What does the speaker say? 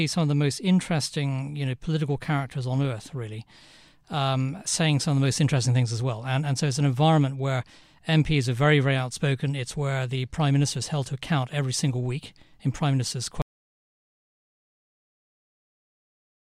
some of the most interesting you know political characters on earth really um, saying some of the most interesting things as well, and and so it's an environment where MPs are very very outspoken. It's where the Prime Minister is held to account every single week in Prime Minister's questions.